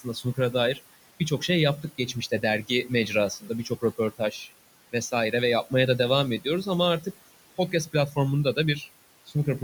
snooker'a dair birçok şey yaptık geçmişte dergi mecrasında birçok röportaj vesaire ve yapmaya da devam ediyoruz ama artık podcast platformunda da bir snooker